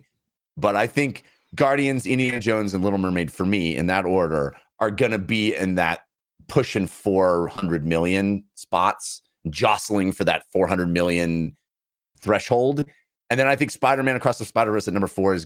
but I think Guardians, Indiana Jones, and Little Mermaid for me in that order are going to be in that pushing 400 million spots jostling for that 400 million threshold. And then I think Spider Man Across the Spider Verse at number four is